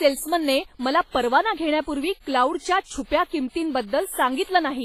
सेल्समनने मला परवाना घेण्यापूर्वी क्लाउडच्या छुप्या किंमतींबद्दल सांगितलं नाही,